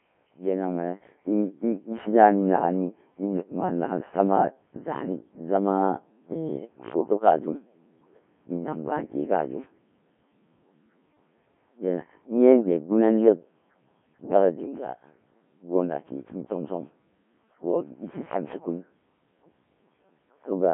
genan man ishi dani nagani inak ixa nagan sama zane zaman photo kagum ko namban ke kajum genar inyen nagunan lebbura demgan gonna ke te ton ton ishi shem shi kon sugar